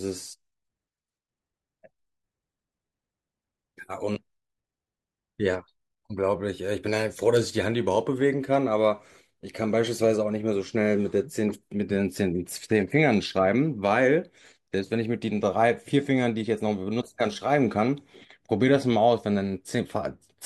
ist ja, Ja, unglaublich. Äh, Ich bin ja froh, dass ich die Hand überhaupt bewegen kann, aber ich kann beispielsweise auch nicht mehr so schnell mit der zehn, mit den zehn, zehn Fingern schreiben, weil selbst wenn ich mit den drei, vier Fingern, die ich jetzt noch benutzen kann, schreiben kann, probier das mal aus. Wenn dein Zeh- Fa-